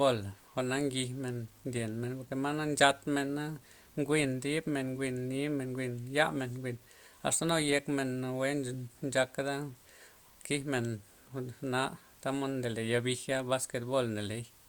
jwa'na ngij men ndyen men por ke' na nchat men na', nwin dib men, nwin ni' men, nwin ya'men, hasta nu yek men nawe nchaka' za kigmen jwa'na, tamod ndole ya'bija' basketbol ndoley'